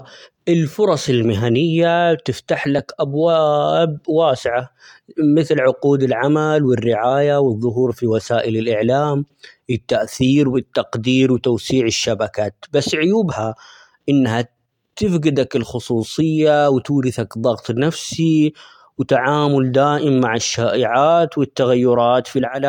الفرص المهنية تفتح لك أبواب واسعة مثل: عقود العمل، والرعاية ،والظهور في وسائل الاعلام ، التأثير ،والتقدير ،وتوسيع الشبكات، بس عيوبها إنها تفقدك الخصوصية وتورثك ضغط نفسي ،وتعامل دائم مع الشائعات ،والتغيرات في